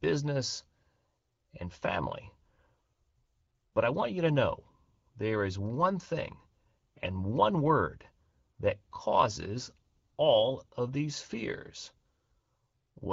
business, and family. But I want you to know there is one thing and one word that causes all of these fears. What